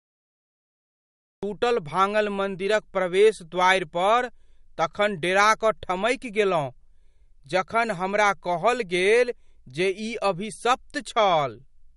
टूटल भाङ्गल मन्दिरक प्रवेश द्वारि पर तखन डेरा कऽ ठमकि गेलहुँ जखन हमरा कहल गेल जे ई अभिशप्त छल।